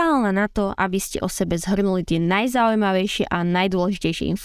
ideálna na to, aby ste o sebe zhrnuli tie najzaujímavejšie a najdôležitejšie